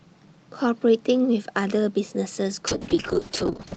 cooperating with other businesses could be good too